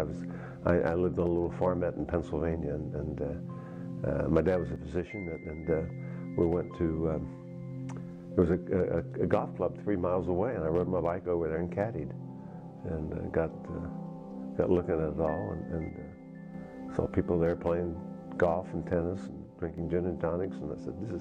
was, I, I lived on a little farmette in Pennsylvania, and, and uh, uh, my dad was a physician, and, and uh, we went to. Um, there was a, a, a, golf club three miles away, and I rode my bike over there and caddied, and uh, got uh, got looking at it all, and, and uh, saw people there playing golf and tennis and drinking gin and tonics, and I said, "This is